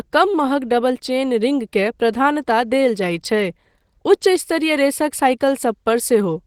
कम महँग double chain रिंगकेँ प्रधानता देल जाइत छै, उच्च स्तरीय रेसक साइकिलसब पर सेहो।